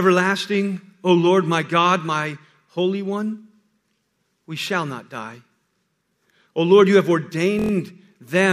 everlasting, O Lord, my God, my Holy One? We shall not die. O Lord, you have ordained them